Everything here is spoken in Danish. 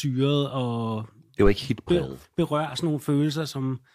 syret og... Det var ikke helt præget. Berører sådan nogle følelser som